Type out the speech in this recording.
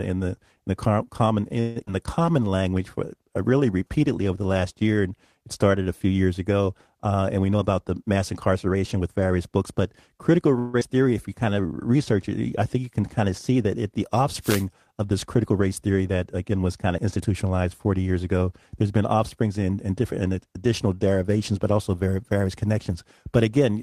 in the in the common in, in the common language for uh, really repeatedly over the last year, and it started a few years ago. Uh, and we know about the mass incarceration with various books, but critical race theory, if you kind of research it, I think you can kind of see that it the offspring of this critical race theory that again was kind of institutionalized 40 years ago. There's been offsprings and, different and additional derivations, but also various connections. But again,